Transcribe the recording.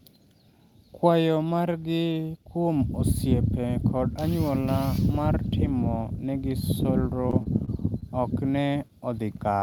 kwayo margi kuom osipe kod anyuola mar timo nigi solo ok ne odhi kare